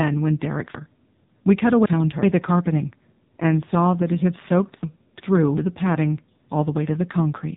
been when Derek found her. We cut away the carpeting and saw that it had soaked through to the padding all the way to the concrete.